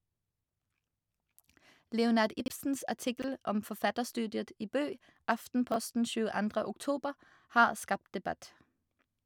Leonard Ibsens artikkel om forfatterstudiet i Bø (Aftenposten 22. oktober) har skapt debatt.